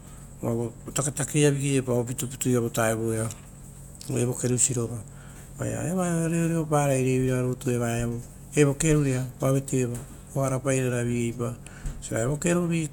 ora vo pitupitu ia vigei epao vovutaoia, evo keru sirova oaia evaia reoreopara reivira rutu evaia evo keruai oa vatei va pogara pairara vo vigeipai. Osia evo keru vi